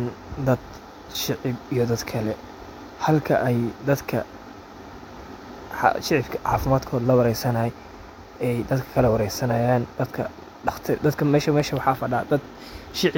shicib iyo dad kale, xalka ay dadka shicibka ay cafimadkoda ay firinayan ay dadka kale waresanayan , dadkan meshan fadiyan wa dad shicib